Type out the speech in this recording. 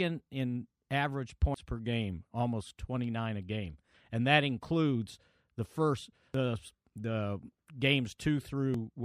in average points per game, almost 29 a game, and that includes the first the the games two through